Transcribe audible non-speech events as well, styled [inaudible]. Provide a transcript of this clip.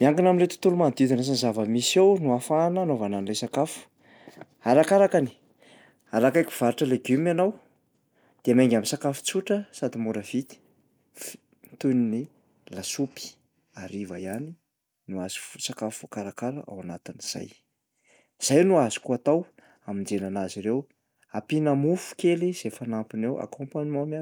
Miankina am'le tontolo manodidina sy ny zava-misy eo no ahafahana anaovana an'lay sakafo. Arakarakany, raha akaiky mpivarotra legioma ianao, de mianga am'sakafo tsotra sady mora vita [noise] toy ny lasopy hariva ihany no azo f- sakafo voakarakara ao anatin'zay. Zay no azoko atao hamonjena anazy ireo. Ampiana mofo kely izay fanampiny eo, accompagnement